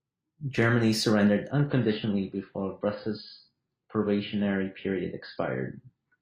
Germany surrendered unconditionally before Busse's probationary period expired.